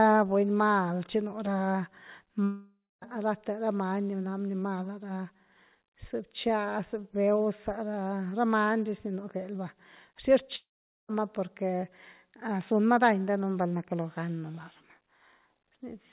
ra buny mal tchi nú ra rathe ra many ni na animal’e ra, za bchá sa bew sa, ra many dis ni nú gel va, tchi rchiby lama porque zun ma dañ danunval na calo gan nú lá rama.